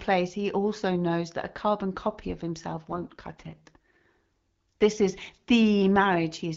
place, he also knows that a carbon copy of himself won't cut it. This is the marriage he is